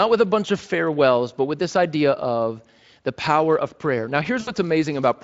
with a bunch of farewells, but with this idea of the power of prayer. Now, here's what's amazing about